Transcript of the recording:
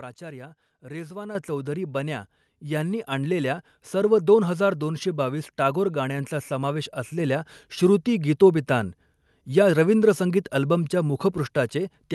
प्राचार्या रेझवाना चौधरी बन्या यांनी आणलेल्या सर्व दोन हजार दोनशे बावीस टागोर गाण्यांचा समावेश असलेल्या श्रुती गीतोबितान या रवींद्रसंगीत अल्बमच्या मुखपृष्ठाचे